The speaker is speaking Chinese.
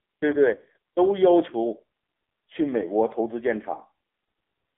都要求去美国投资建厂，